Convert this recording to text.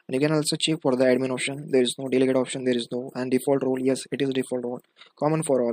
and you can also check for the admin option there is no delegate option there is no and default role yes it is default role common for all